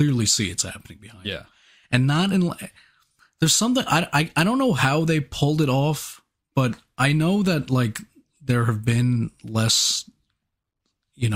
clearly see it's happening behind yeah and not in there's something I, I i don't know how they pulled it off but i know that like there have been less you